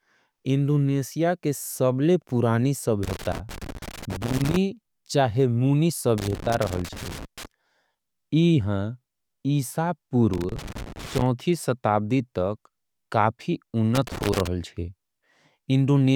इंडोनेशिया के सबले पुरानी सभ्यता बुनी चाहे मुनि सभ्यता। रहल छे इन्हा ईशा पूर्व चौथी शताब्दी तक काफी उन्नत रहल छे। इंडोनेशिया